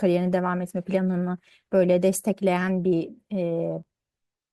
kariyerine devam etme planını böyle destekleyen bir e,